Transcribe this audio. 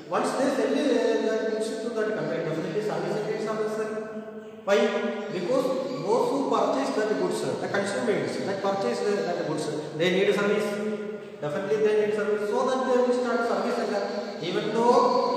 once they sell uh, the goods to that country definitely some is why because purchase that goods, the consumers that purchase the, that goods, they need service. Definitely they need service. So that they will start service and that even though